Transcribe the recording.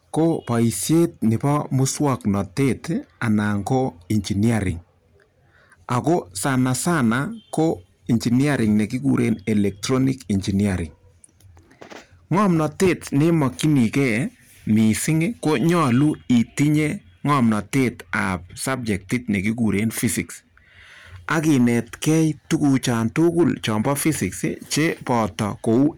ko boishet nebo muswoknotet anan ko engineering. Ako sana sana ko engineering ne kiguren electronics engineering. Ng'omnotet neimokchinigei mising konyolu itinye ng'omnotet ab subjectit nekigure phisics. Akinetgei tukuchontugul chebo physics cheboto cheu